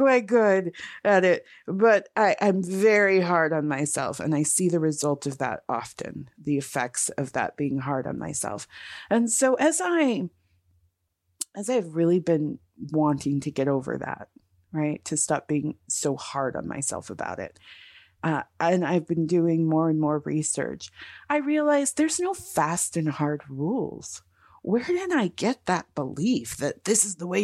quite good at it, but I, I'm very hard on myself. And I see the result of that often, the effects of that being hard on myself. And so as I, as I've really been wanting to get over that, right? To stop being so hard on myself about it. Uh, and I've been doing more and more research. I realized there's no fast and hard rules. Where did I get that belief that this is the way